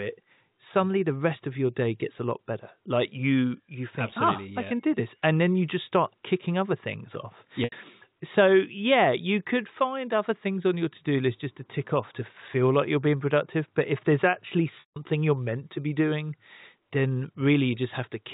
it suddenly the rest of your day gets a lot better like you you think oh, yeah. i can do this and then you just start kicking other things off yep so yeah you could find other things on your to-do list just to tick off to feel like you're being productive but if there's actually something you're meant to be doing then really you just have to